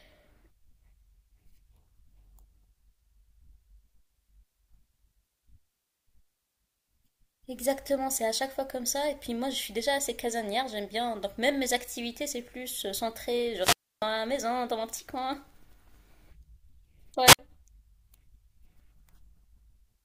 Exactement, c'est à chaque fois comme ça. Et puis moi, je suis déjà assez casanière, j'aime bien. Donc même mes activités, c'est plus euh, centré. Je dans la maison, dans mon petit coin. Ouais.